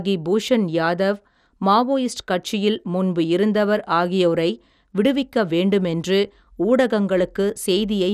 Bhushan Yadav Maoist கட்சியில் முன்பு இருந்தவர் ஆகியோரை விடுவிக்க வேண்டுமென்று ஊடகங்களுக்கு செய்தியை